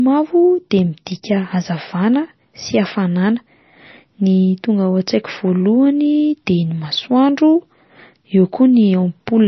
mavo de midika hazavana sy hafanana, ny tonga ao an-tsaiko voalohany de ny masoandro, eo koa ny ampola